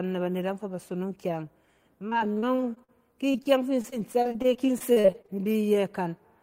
na banetↄng fɛ ba sonong kyang. Ma anↄng, ki ikyɛng fi in tsin tsɛt ide kin sɛ in bi iyɛ ikan,